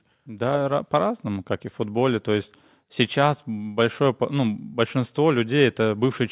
Да, по-разному, как и в футболе. То есть сейчас большое, ну, большинство людей это бывшие